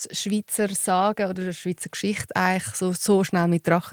Schweizer Sagen oder Schweizer Geschichte eigentlich so, so schnell mit Drachen